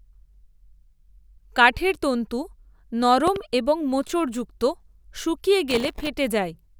কাঠের তন্ত্ত নরম এবং মোচড়যুক্ত, শুকিয়ে গেলে ফেটে যায়